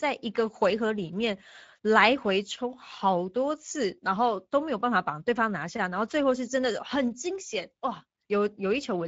在一个回合里面来回抽好多次，然后都没有办法把对方拿下，然后最后是真的很惊险哇！有有一球我